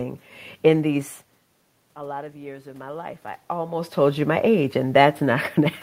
in these a lot of years of my life. I almost told you my age, and that's not going to